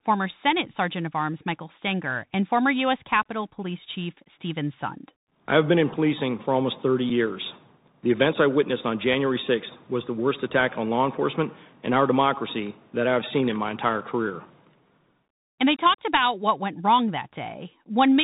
former Senate Sergeant of Arms Michael Stenger, and former U.S. Capitol Police Chief Steven Sund. I've been in policing for almost 30 years. The events I witnessed on January 6th was the worst attack on law enforcement and our democracy that I've seen in my entire career. And they talked about what went wrong that day. One